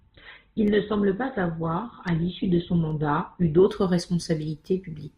Il ne semble pas avoir, à l'issue de son mandat, eu d'autres responsabilités publiques.